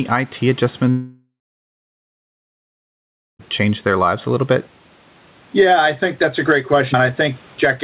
IT adjustments would change their lives a little bit? Yeah, I think that's a great question. I think Jack